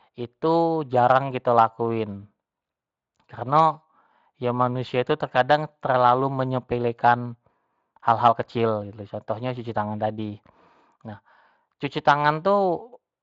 itu jarang kito laku in, kareno manusio tu terkadang terlalu menyepelekan al-hal kecil, contohnyo cuci tangan tadi, nah cucui tangan tu,